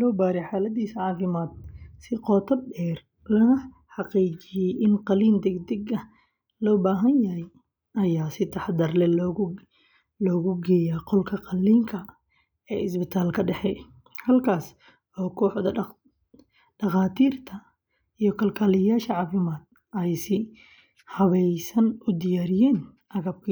loo baaray xaaladiisa caafimaad si qoto dheer, lana xaqiijiyay in qalliin degdeg ah loo baahan yahay, ayaa si taxadar leh loogu geeyay qolka qalliinka ee isbitaalka dhexe, halkaas oo kooxda dhakhaatiirta iyo kalkaaliyeyaasha caafimaadka ay si habeysan u diyaariyeen agabkii